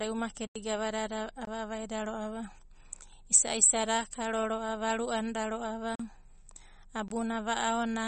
ro'ava e'u makedi gavadada avavaida ro'ava, isaisada akaro ro'ava, abuna va'aonasi